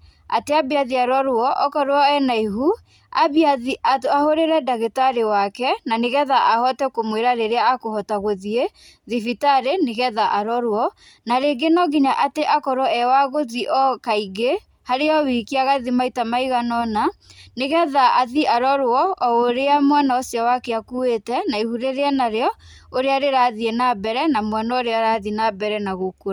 atĩ ambe athiĩ arorwo, okorwo ena ihu athiĩ ahũrĩre ndagĩtarĩ wake na nĩ getha ahote kũmwĩra rĩrĩa akũhota gũthiĩ thibitarĩ nĩgetha arorwo, na rĩngĩ no nginya atĩ akorwo e wagũthiĩ o kaingĩ, harĩ o wiki agathiĩ maita maiganũna, nĩgetha athiĩ arorwo o ũrĩa mwana ũcio wake akuĩte na ihu rĩrĩa e narĩo, ũria rĩrathiĩ na mbere, na mwana ũrĩa arathiĩ na mbere na gũkũra.